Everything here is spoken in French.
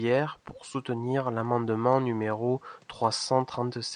Corbière, pour soutenir l’amendement numéro trois cent trente-cinq.